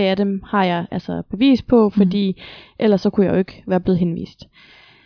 af dem har jeg altså bevis på, mhm. fordi mm. ellers så kunne jeg jo ikke være blevet henvist.